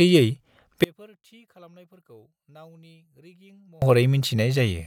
बेफोर थि खालामनायफोरखौ नावनि रिगिं महरै मिन्थिनाय जायो।